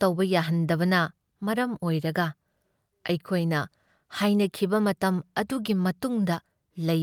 ꯇꯧꯕ ꯌꯥꯍꯟꯗꯕꯅ ꯃꯔꯝ ꯑꯣꯏꯔꯒ ꯑꯩꯈꯣꯏꯅ ꯍꯥꯏꯅꯈꯤꯕ ꯃꯇꯝ ꯑꯗꯨꯒꯤ ꯃꯇꯨꯡꯗ